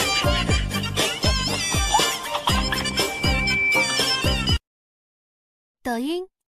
抖音。